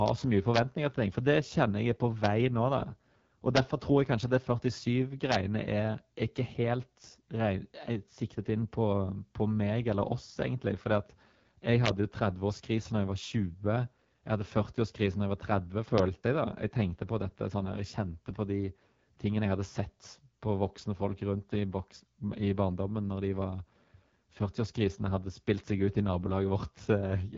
ha så mye forventninger til ting, for det kjenner jeg er på vei nå. da. Og Derfor tror jeg kanskje det 47-greiene er, ikke helt rein, eh, siktet inn på, på, meg eller oss, egentlig. fordi jeg hadde jo 30-årskrise når jeg var 20. Jeg hadde 40-årskrise når jeg var 30, følte jeg. da. Jeg tenkte på dette sånn her, jeg kjente på de tingene jeg hadde sett på voksne folk rundt i, boks, i barndommen når de var 40-årskrisene hadde spilt seg ut i nabolaget vårt eh,